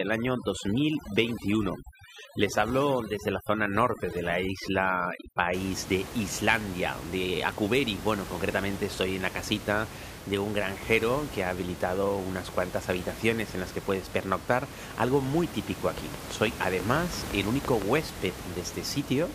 del año 2021. Les hablo desde la zona norte de la isla y país de Islandia, de Akuberi. Bueno, concretamente estoy en la casita de un granjero que ha habilitado unas cuantas habitaciones en las que puedes pernoctar, algo muy típico aquí. Soy además el único huésped de este sitio